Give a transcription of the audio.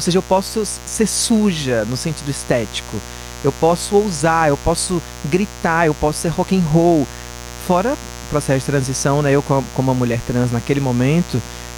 seja, eu posso ser suja no sentido estético. Eu posso ousar, eu posso gritar, eu posso ser rock and roll. Fora o processo de transição, né, eu como uma mulher trans naquele momento,